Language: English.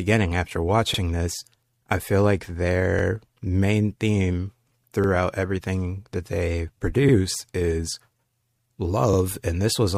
beginning. After watching this, I feel like their main theme throughout everything that they produce is love. And this was